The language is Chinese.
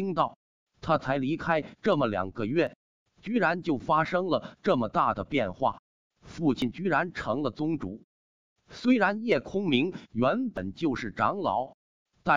惊道，“他才离开这么两个月，居然就发生了这么大的变化？父亲居然成了宗主？虽然叶空明原本就是长老。”但